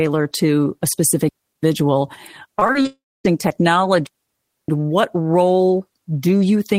tailor to a specific individual. Are you technology what role do you think